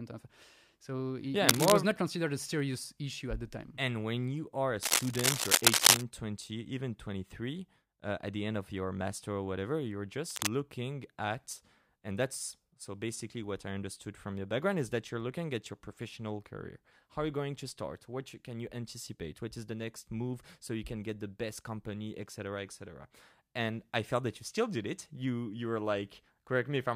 So it, yeah, it, it was not considered a serious issue at the time. And when you are a student, you're 18, 20, even 23, uh, at the end of your master or whatever, you're just looking at, and that's so basically what I understood from your background is that you're looking at your professional career. How are you going to start? What you, can you anticipate? What is the next move so you can get the best company, etc., etc. And I felt that you still did it. You you were like correct me if I'm